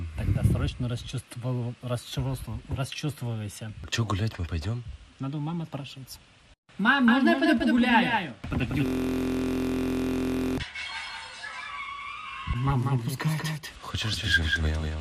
Тогда срочно расчувствовал, расчувствовал, расчувствовайся. Че, гулять мы пойдем? Надо у мамы спрашиваться. Мам, можно я пойду погуляю? Подожди, Мама не отпускает. Хочешь сбежим вдвоем?